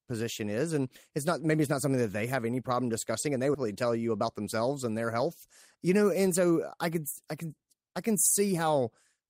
position is and it's not maybe it's not something that they have any problem discussing and they would happily tell you about themselves and their health you know and so i could i can i can see how